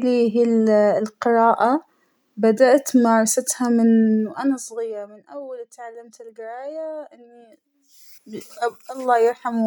لإلى هى القراءة ، بدأت ممارستها من وأنا صغيرة من أول أتعلمت القراية إنى ، الله يرحمه